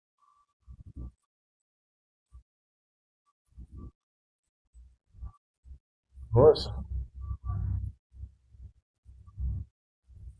Ouais, c'est